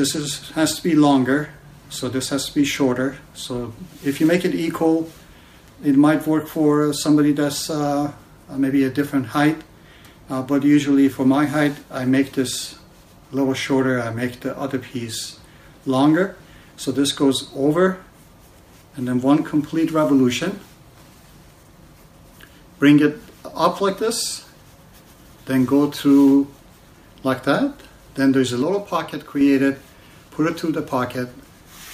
This is has to be longer, so this has to be shorter. So if you make it equal, it might work for somebody that's uh, maybe a different height, uh, but usually for my height, I make this a little shorter, I make the other piece longer. So this goes over and then one complete revolution. Bring it up like this, then go through like that, then there's a little pocket created, put it through the pocket